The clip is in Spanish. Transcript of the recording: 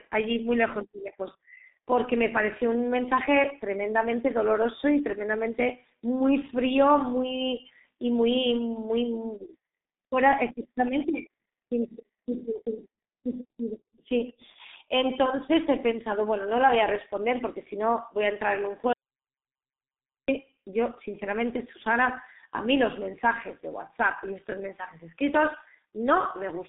Allí muy lejos, muy lejos. Porque me pareció un mensaje tremendamente doloroso y tremendamente muy frío, muy y muy, muy Fuera, efectivamente. Sí, sí, sí, sí, sí, sí, sí. sí, sí. Entonces he pensado, bueno, no la voy a responder porque si no voy a entrar en un juego, que yo, sinceramente, Susana, a mí los mensajes de WhatsApp y estos mensajes escritos no me